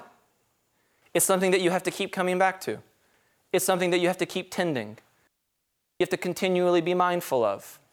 It's something that you have to keep coming back to. It's something that you have to keep tending. have to continually be mindful of